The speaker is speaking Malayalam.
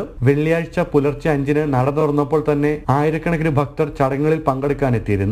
വെള്ളിയാഴ്ച പുലർ പുലർച്ചെ അഞ്ചിന് നട തുറന്നപ്പോൾ തന്നെ ആയിരക്കണക്കിന് ഭക്തർ ചടങ്ങുകളിൽ പങ്കെടുക്കാനെത്തിയിരുന്നു